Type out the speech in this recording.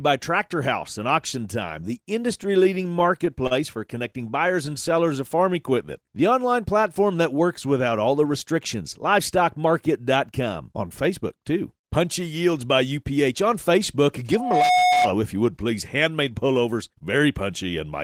by Tractor House and Auction Time, the industry leading marketplace for connecting buyers and sellers of farm equipment, the online platform that works without all the restrictions. LivestockMarket.com on Facebook, too. Punchy Yields by UPH on Facebook. Give them a like and follow if you would please. Handmade pullovers, very punchy and my